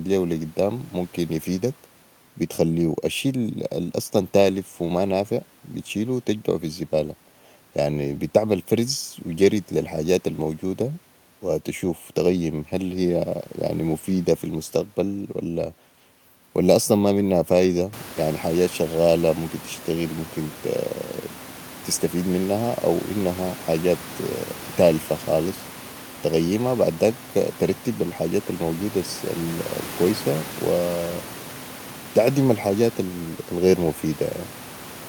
ليهو لي قدام ممكن فيدك بتخليهو الشئ الاصلا تالف ومانافع بتشيلوبتجدعو في الزباله يعني بتعمل فرز وجرد لي الحجات الموجودة وتشوف تقيم هل هيا مفيدة في المستقبل ولاصلا ما منها فائده يعني الحجات شغاله ممكن تشتغل ممكن تستفيد منها او انها حجات تالفه خالص تقيما بعداك ترتب الحجات الموجودة الكويسه وتعدم الحجات الغير مفيده